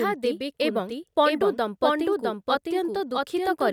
ଏହା ଦେବୀ କୁନ୍ତି ଏବଂ ପଣ୍ଡୁ ଦମ୍ପତିଙ୍କୁ ଅତ୍ୟନ୍ତ